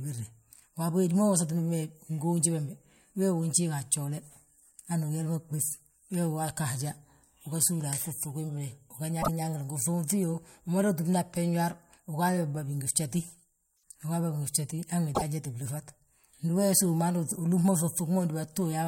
Waabo, wi ma uwosatibe nguunji bembe weewi, unjiiŋa gjoole, hanu uyali ma ɓéf, wee wi waa gga haja, uga súula a ŧuŧigi wéle, uga ñangir ñangir, ngi ŧuunŧi yoo, umada wi túmna a bbéñuwar. Uga wi batí ngi fjatí, ugawi babí ngi fjatí han wi dan jéti blúfat, ndi wee usów mo, hanu ulúb mo ŧuŧugi ma undúba tu, uyaawi